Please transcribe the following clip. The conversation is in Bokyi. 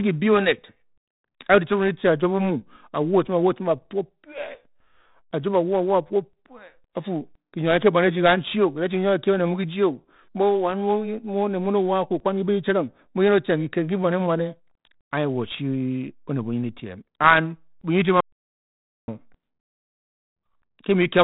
ki bii oned, a a ditcifiring ditce a-juap aa-wa, aa-wa, ã-puo pied, a-fuu, ki nwa ki kie buan eji ganchi o, ki daa chi ki nwa ki kie wan muu oned mun, o-o wa akwu, o-o kpan di bii ditciring o. mu yen o-tcen kiked nki, muan-e muane. Anyi wo chii oned mu bunyin-dyidiem and bunyinchyi-tiem am o nke, bi mu bi ki a